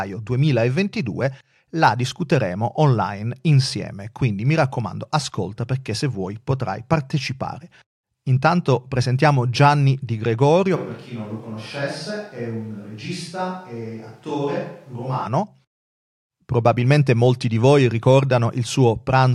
2022, la discuteremo online insieme, quindi mi raccomando ascolta perché se vuoi potrai partecipare. Intanto presentiamo Gianni Di Gregorio, per chi non lo conoscesse, è un regista e attore romano. Probabilmente molti di voi ricordano il suo Pranzo